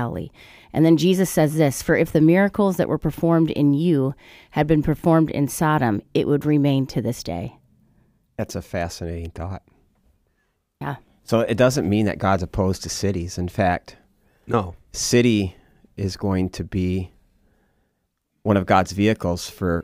Galilee. And then Jesus says this For if the miracles that were performed in you had been performed in Sodom, it would remain to this day. That's a fascinating thought. Yeah. So it doesn't mean that God's opposed to cities. In fact, no. City is going to be one of God's vehicles for